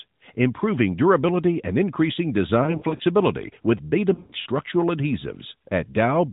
Improving durability and increasing design flexibility with Betamate structural adhesives at